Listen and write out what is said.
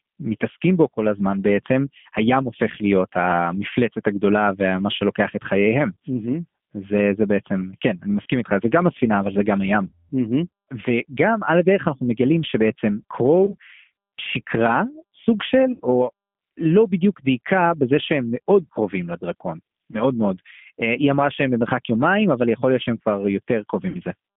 מתעסקים בו כל הזמן בעצם הים הופך להיות המפלצת הגדולה ומה שלוקח את חייהם. Mm-hmm. זה זה בעצם כן אני מסכים איתך זה גם הספינה אבל זה גם הים mm-hmm. וגם על הדרך אנחנו מגלים שבעצם קרו שקרה סוג של או לא בדיוק דייקה בזה שהם מאוד קרובים לדרקון. מאוד מאוד. אה, היא אמרה שהם במרחק יומיים, אבל יכול להיות שהם כבר יותר קרובים מזה.